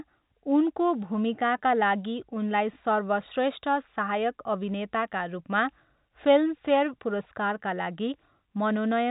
उनको भूमिकाका लागि उनलाई सर्वश्रेष्ठ सहायक अभिनेताका रूपमा फिल्मफेयर पुरस्कारका लागि मनोनयन